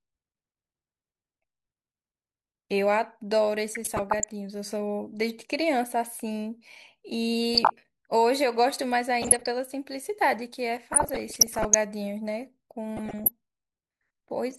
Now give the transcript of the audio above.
Eu adoro esses salgadinhos. Eu sou desde criança assim. E hoje eu gosto mais ainda pela simplicidade que é fazer esses salgadinhos, né? Com. Pois